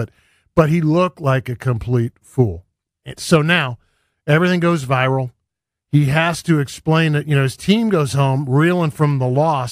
but he looked like a complete fool. So now everything goes viral. He has to explain that, you know, his team goes home reeling from the loss.